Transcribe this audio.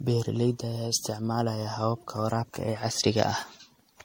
Beeralayda ayaa isticmaalaya hababka waraabka ee casriga ah.